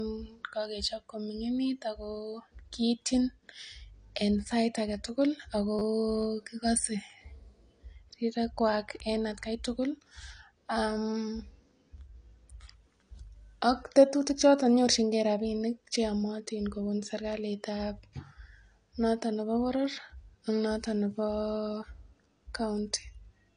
kakechop koming'init ako kiityin en sait aketugul ako kikose rirek kwak en atkai tugul um ak tetutik choton nyorchingee rapinik cheyomotin kobun serkalit ab noton nebo boror ak noton nebo county